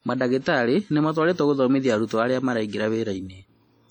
Madagĩtarĩ nĩmatarĩtwo gũthomithia arutwo arĩa maraingira wĩra-inĩ